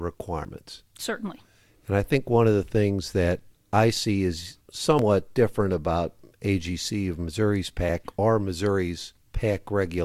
requirements. Certainly. And I think one of the things that I see is somewhat different about AGC of Missouri's PAC or Missouri's PAC